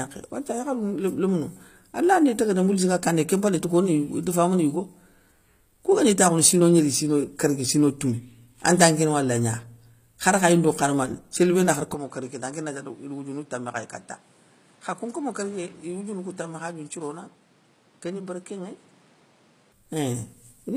gnakhé, wathia yakharou lémounou ala ndi tagadé mboulissa ga kaniya, kén mpalé inta korni yigo inta famana yigo. Kou guégni takhounou sino gnéri, sino kergui sino toumi, anta nkina wala a gnakhé, khar khayindou nkhana mané, séli bé nda khar komo kérgui kita ankén nda ta idi woudiounou tami khay katanŋa, kha koun nkomo kérguiyéy iy woudiounou kou tami khadiou nthironanŋa, kéni bérké nŋéy einnnn ogni